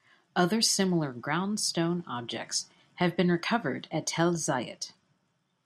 Other similar ground stone objects have been recovered at Tel Zayit.